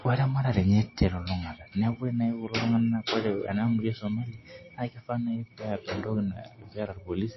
weramatare enye telulung'ata neeku ore naaji kulo tungana naa kifaa pee etaa irpolisi kumok